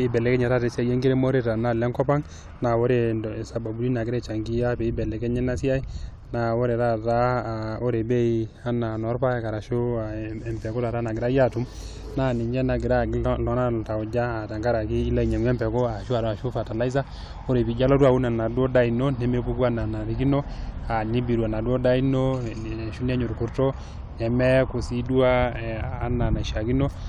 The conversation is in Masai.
ibelekenye taata ena siai enkiremore tena alo enkop ang' naa ore sababu ni nagira ai changia pibelekenya ina siai naa ore taata ore bei ena enoorpaek arashu empeku taata nagirai atum naa ninye nagira agil iltung'anak iltauja tenkaraki ilo ainyang'u empeku arshu fertilizer, ore piijo ilo aun enaduo daa ino nemepuku enaa nanarikino, aa nibiru enaduo daa ino ashu nenya orkurto, nemeeku sii duo ena enaishaakino.